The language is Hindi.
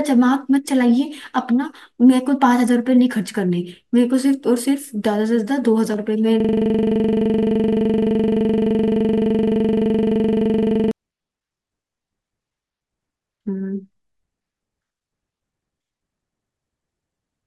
दिमाग मत चलाइए अपना मेरे को पांच हजार रुपये नहीं खर्च करने मेरे को सिर्फ और सिर्फ ज्यादा से ज्यादा दो हजार रुपये में हम्म